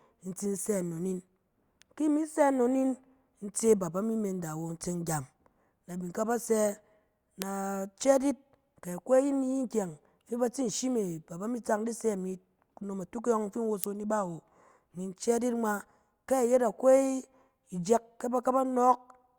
in tsin sɛ nnon in. Ki imi sɛ nnon in, in tse ba ba mi menda awo, in tseng gyem. Na bin ka ba sɛ ni cɛɛt yit, kɛ akwi iyin kak fɛ ba tsin shim e ba ba mi tsɛ di sɛ mi kunom ituk e yɔng fi in wusu in ba awo, ni in cɛɛt yit ngma. Kɛ a yet akwi ijɛk fɛ ba ka ba nɔɔk,